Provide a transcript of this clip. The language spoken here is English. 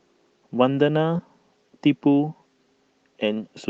Vandana Tipu and